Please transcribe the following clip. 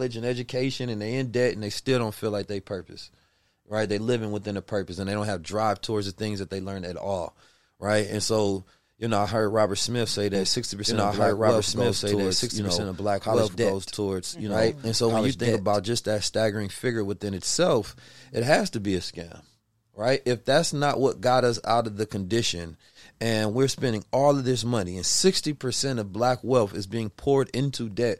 and education, and they in debt, and they still don't feel like they purpose. Right? They living within a purpose, and they don't have drive towards the things that they learned at all. Right? And so you know, I heard Robert Smith say that 60% of black wealth goes towards, you know, college debt right? Mm-hmm. And so when you think about just that staggering figure within itself, it has to be a scam, right? If that's not what got us out of the condition and we're spending all of this money and 60% of black wealth is being poured into debt,